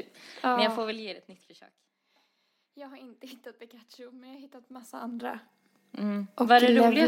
Ja. Men jag får väl ge det ett nytt försök. Jag har inte hittat Pikachu, men jag har hittat massa andra Mm. Och Vad är det roligaste